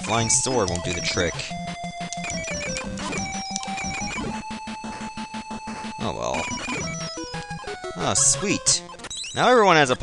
flying sword won't do the trick. Oh well. Oh, sweet. Now everyone has a